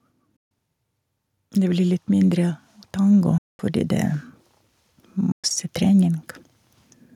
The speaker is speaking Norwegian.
Det blir litt mindre tango, fordi det er masse trening